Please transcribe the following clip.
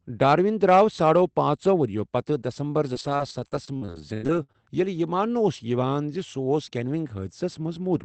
Darwin درٛاو ساڑو پانٛژو ؤریٚو پتہٕ دسمبرزٕساس ستسَ منٛز زِنٛدٕ، ییٚلہِ یہِ ماننہٕ اوس یِوان زِ سُہ اوس کینوئنگ حادثس منٛز موٗدمُت۔